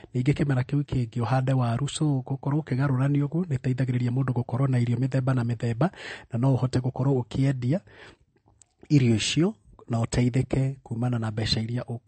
nĩngĩ kĩmera kĩu kĩngĩ ũhande waru so gũkorwo ũkĩgarũrania ũguo, nĩgũteithagĩrĩrĩa mũndũ gũkorwo na irio mĩthemba na mĩthemba, na no ũhote gũkorwo ũkiendia irio icio na ũteithĩke kuumana na mbeca iria